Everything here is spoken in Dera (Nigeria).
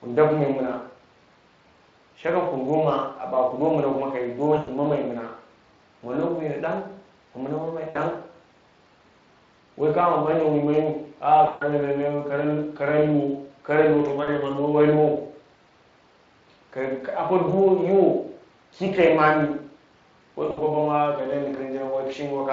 dapɨami mɨna. Shakam ka doma baka do mɨna kuma kai do mammai mɨna ma logunyo ɗang, mammai ɗang, woi kamo mɨ ɓanje wun yimaiyu ana lambe lambe kara liwo to ɓanje ma ɗuwa woi luwou, kai ape duu yiwo ki kai mami woi ɗuko bamu kai la laƙɨrjen woi kishimiw, woi